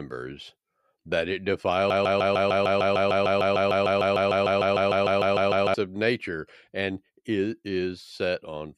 members, that it defiles of nature and it is set on